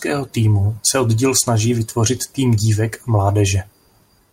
mužského týmu se oddíl snaží vytvořit tým dívek a mládeže.